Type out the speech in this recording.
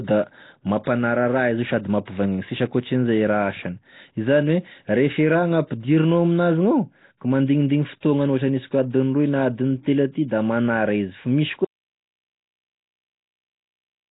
da mampanara raha izy io sady mampivaingana sisy akôtrin'izay zany e raha asany, zany oe refa i raha gn'ampidirinao amin'azy gnao, ka mandignindigny fotoagna anao zany izy ko adiny roy na adin'ny telo aty da manara izy, fa misy koa